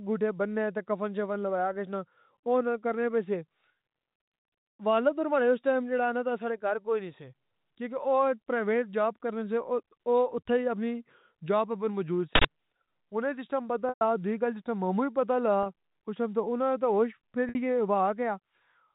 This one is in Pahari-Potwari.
گوٹھے بننے کفن شفن لگا گچھنا، او کرنے پیے سے۔ والد اورماڑے اس ٹائمُ جیڑا نا اگھر کوئی نے سے، کیاں کے او پرائیویٹ جاب کرنے دے او اتنا ای اپنے جاب اپر موجود سے، اننا جس ٹائم اس گل نا پتہ لگا دوئی گل جس ٹائم ماموں کے پتہ لگا تے اننا نے تے ہوش پھری گئے، وائا کیا،